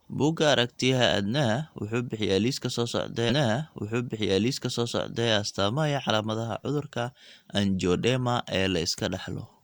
bugga aragtiyaha aanadanaha wuxuu bixiyaa liiska soo socda ee astamaha iyo calaamadaha cudurka anjioedema ee la iska dhaxlo.